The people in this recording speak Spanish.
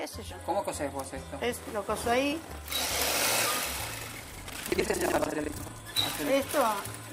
¿Qué ¿Cómo cosés vos esto? Es, lo coso ahí. ¿Quién te enseñó a pasar esto? esto,